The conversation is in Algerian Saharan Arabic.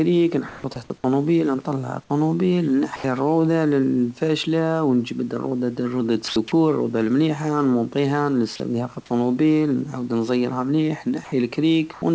الكريك نحطو تحت الطونوبيل نطلع الطونوبيل نحي الرودة الفاشلة ونجبد الرودة- الرودة سوكور الرودة المليحة نمونطيها نلسقها فالطونوبيل نعاود نزيرها مليح نحي لكريك